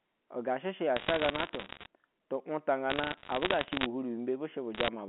Yga shehe yasha ganata tu wanfa gana abu ya shi butuni bu mba bushi gda sha bu jama